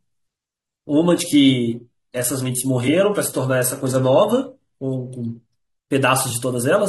Uma de que essas mentes morreram para se tornar essa coisa nova, com, com pedaços de todas elas,